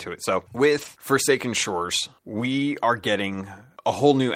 it. So with Forsaken Shores, we are getting a whole new